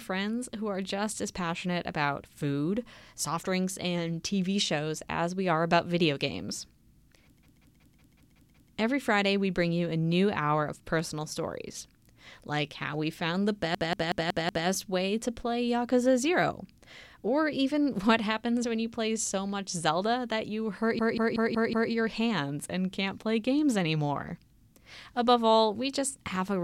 friends who are just as passionate about food, soft drinks, and TV shows as we are about video games. Every Friday, we bring you a new hour of personal stories, like how we found the best way to play Yakuza Zero, or even what happens when you play so much Zelda that you hurt your hands and can't play games anymore. Above all, we just have a